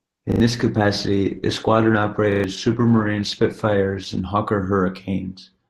In this capacity, the squadron operated Supermarine Spitfires and Hawker Hurricanes.